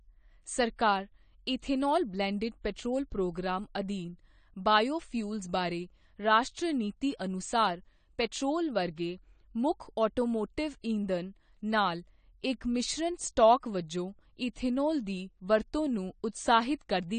ਸਰਕਾਰ ethanol blended petrol programme ਅਧੀਨ biofuels ਬਾਰੇ ਰਾਸ਼ਟਰੀ ਨੀਤੀ ਅਨੁਸਾਰ ਪੈਟਰੋਲ ਵਰਗੇ ਮੁੱਖ ਆਟੋਮੋਟਿਵ ਈਂਧਨ ਨਾਲ ਇੱਕ ਮਿਸ਼ਰਣ ਸਟਾੱਕ ਵਜੋਂ ਈਥਾਨੌਲ ਦੀ ਵਰਤੋਂ ਨੂੰ ਉਤਸ਼ਾਹਿਤ ਕਰਦੀ